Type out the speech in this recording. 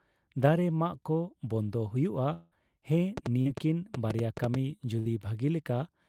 ᱫᱟᱨᱮ ᱢᱟᱜᱠᱚ ᱵᱚᱱᱫ ᱦᱩᱭᱩᱜ ᱟ ᱦᱮᱸ ᱱᱤᱭᱟᱹᱠᱤᱱ ᱵᱟᱨᱭᱟ ᱠᱟᱹᱢᱤ ᱡᱚᱫᱤ ᱵᱷᱟᱜᱤ ᱞᱮᱠᱟ